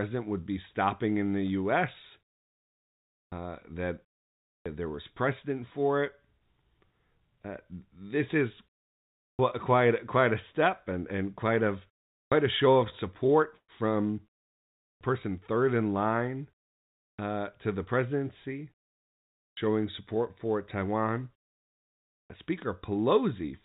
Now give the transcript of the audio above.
president would be stopping in the U.S. Uh, that uh, there was precedent for it. Uh, this is qu- quite quite a step and, and quite of quite a show of support from person third in line uh, to the presidency, showing support for Taiwan. Speaker Pelosi,